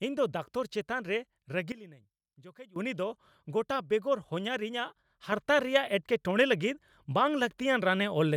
ᱤᱧ ᱫᱚ ᱫᱟᱠᱚᱛᱟᱨ ᱪᱮᱛᱟᱱ ᱨᱮ ᱨᱟᱹᱜᱤ ᱞᱤᱱᱟᱹᱧ, ᱡᱚᱠᱷᱮᱡ ᱩᱱᱤ ᱫᱚ ᱜᱚᱴᱟ ᱵᱮᱜᱚᱨ ᱦᱟᱱᱦᱟᱨᱤᱧ ᱟᱜ ᱦᱟᱨᱛᱟ ᱨᱮᱭᱟᱜ ᱮᱴᱠᱮᱴᱚᱬᱮ ᱞᱟᱹᱜᱤᱫ ᱵᱟᱝ ᱞᱟᱹᱠᱛᱤᱭᱟᱱ ᱨᱟᱱᱮ ᱚᱞ